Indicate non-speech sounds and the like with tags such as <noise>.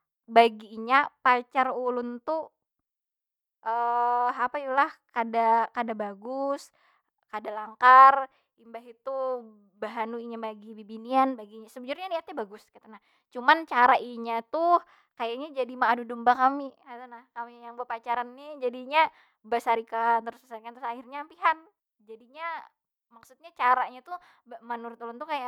Bagi inya pacar ulun tu <hesitation> apa yu lah? Kada, kada bagus, kada langkar, imbah itu bah anu inya <unintelligible> bibinian. Bagi, sabujurnya niatnya bagus kaytu nah. Cuman cara inya tu kayanya jadi maadu domba <unintelligible> kami, kami yang bapacaran ni jadi inya, basarikan tarus basarikan tarus akhirnya ampihan. Jadi inya caranya tu <hesitation> manurut ulun tu kaya